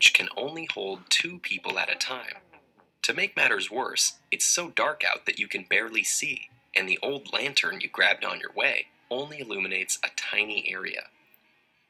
can only hold two people at a time. To make matters worse, it's so dark out that you can barely see, and the old lantern you grabbed on your way only illuminates a tiny area.